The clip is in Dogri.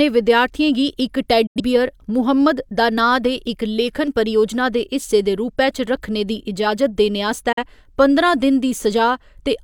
विद्यार्थिएं गी इक टेडी बियर 'मुहम्मद' दा नांऽ दे इक लेखन परियोजना दे हिस्से दे रूपै च रखने दी इजाजत देने आस्तै पंदरां दिन दी सजा ते